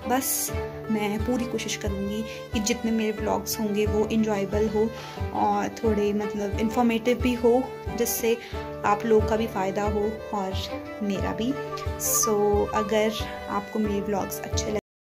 बस मैं पूरी कोशिश करूँगी कि जितने मेरे व्लॉग्स होंगे वो इन्जॉयबल हो और थोड़े मतलब इंफॉर्मेटिव भी हो जिससे आप लोग का भी फ़ायदा हो और मेरा भी सो so, अगर आपको मेरे ब्लॉग्स अच्छे